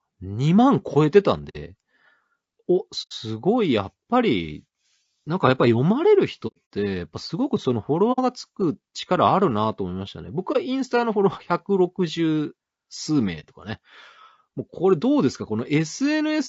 2万超えてたんで、お、すごい、やっぱり、なんかやっぱ読まれる人って、やっぱすごくそのフォローがつく力あるなと思いましたね。僕はインスタのフォロワー160数名とかね。もうこれどうですかこの SNS